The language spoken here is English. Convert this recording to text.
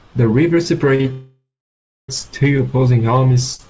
The river separates two opposing armies